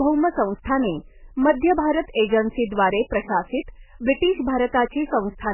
संस्थाने मध्य भारत एजन्सीद्वारे प्रशासित ब्रिटिश भारताची संस्थाने